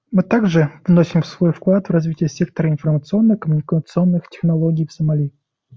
Мы также вносим свой вклад в развитие сектора информационно-коммуникационных технологий в Сомали.